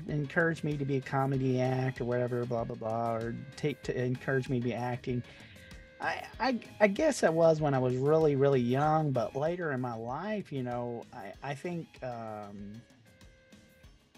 encouraged me to be a comedy act or whatever blah blah blah or take to encourage me to be acting I, I, guess I was when I was really, really young, but later in my life, you know, I, I think, um,